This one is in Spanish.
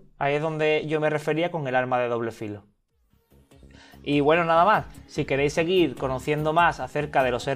Ahí es donde yo me refería con el arma de doble filo. Y bueno, nada más. Si queréis seguir conociendo más acerca de los